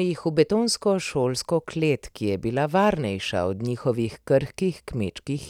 jih v betonsko šolsko klet, ki je bila varnejša od njihovih krhkih kmečkih